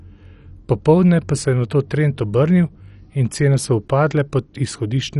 Popoldne pa se je nato trend obrnil in cene so upadle pod izhodiščne